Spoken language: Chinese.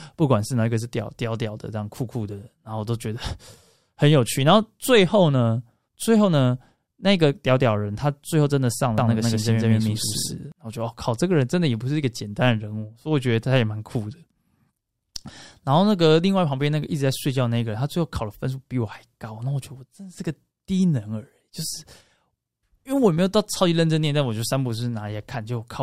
不管是哪一个是屌屌屌的这样酷酷的，然后我都觉得 很有趣。然后最后呢，最后呢，那个屌屌人他最后真的上了那个行政院秘书室。我觉得，我靠，这个人真的也不是一个简单的人物，所以我觉得他也蛮酷的。然后那个另外旁边那个一直在睡觉那个人，他最后考的分数比我还高。那我觉得我真的是个低能儿，就是因为我没有到超级认真念。但我觉得三不是拿来看，就靠，